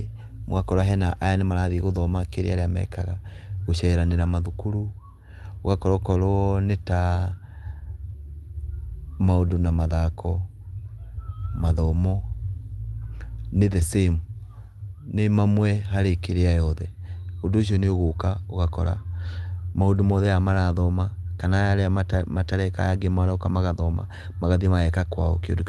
ũgakora aya nĩ marathiĩ gũ thoma kĩrĩa arĩa mekaga gũceranĩra mathukuru ũgakora o korũo nĩ ta maũndũ na mathako, mathomo nĩ the same, nĩ mamwe harĩ kĩrĩa yothe. Ũndũ ũcio nĩ ũgũka ũgũkora maũndũ mothe aya marathoma kana aya matareka aya angĩ maroka magathoma magathĩĩ mageka kwao kĩũndũ